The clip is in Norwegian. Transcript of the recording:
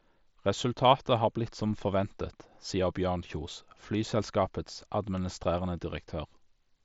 Resultatet har blitt som forventet, sier Bjørn Kjos, flyselskapets administrerende direktør.